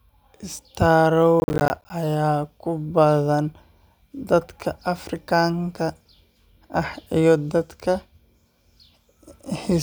istaroogga ayaa ku badan dalka Afrikaanka ah iyo dadka